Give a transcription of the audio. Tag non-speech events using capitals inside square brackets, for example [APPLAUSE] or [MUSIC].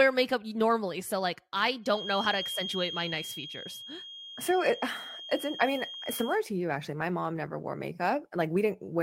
wear makeup normally, so like I don't know how to accentuate my nice features. So it, [SIGHS] it's in, I mean similar to you actually. My mom never wore makeup. Like we didn't wear